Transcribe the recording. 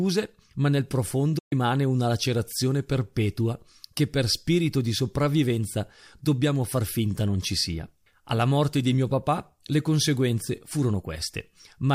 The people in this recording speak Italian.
chiuse, ma nel profondo rimane una lacerazione perpetua che per spirito di sopravvivenza dobbiamo far finta non ci sia. Alla morte di mio papà le conseguenze furono queste.